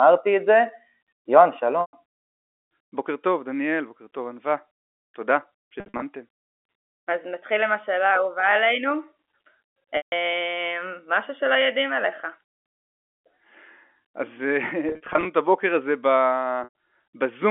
אמרתי את זה. יוהן, שלום. בוקר טוב, דניאל, בוקר טוב, ענווה. תודה שהזמנתם. אז נתחיל עם השאלה האהובה עלינו, אמ, משהו שלא יודעים עליך. אז אה, התחלנו את הבוקר הזה ב... בזום